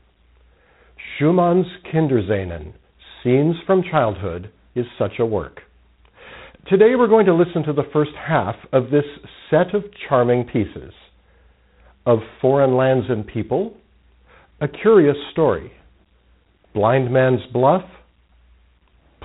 Schumann's Kinderszenen, Scenes from Childhood, is such a work. Today we're going to listen to the first half of this set of charming pieces of Foreign Lands and People, A Curious Story, Blind Man's Bluff,